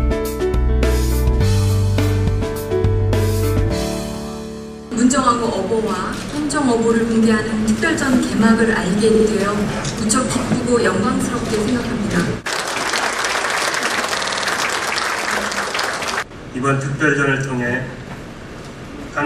선발전 개막을 알게 되어 무척 기쁘고 영광스럽게 생각합니다. 이번 특별전을 통해